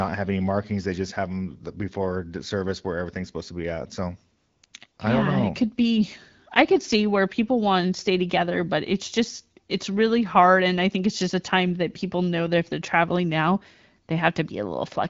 not have any markings. They just have them before service where everything's supposed to be at. So I yeah, don't know. It could be, I could see where people want to stay together, but it's just it's really hard and i think it's just a time that people know that if they're traveling now they have to be a little